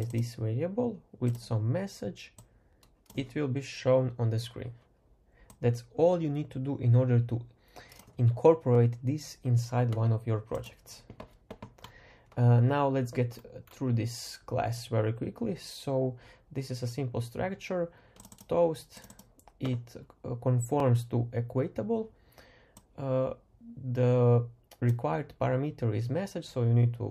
this variable with some message it will be shown on the screen that's all you need to do in order to incorporate this inside one of your projects uh, now let's get through this class very quickly. So this is a simple structure, toast, it uh, conforms to equatable. Uh, the required parameter is message, so you need to